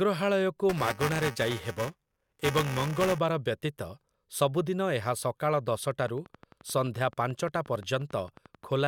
ସଂଗ୍ରହାଳୟକୁ ମାଗଣାରେ ଯାଇହେବ, ଏବଂ ମଙ୍ଗଳବାର ବ୍ୟତୀତ ସବୁଦିନ ଏହା ସକାଳ ଦଶଟାରୁ ସନ୍ଧ୍ୟା ପାଞ୍ଚଟା ପର୍ଯ୍ୟନ୍ତ ଖୋଲା